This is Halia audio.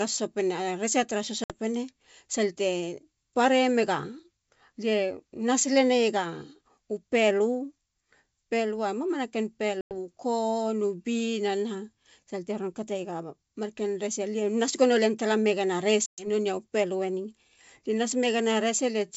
te paremega. lie nas leneyega u pelu. pelua. mamanaken pelu a. u corn. u bean. na naha. salia teron kateyega marken resa lie nas gono len tala megena rese. lie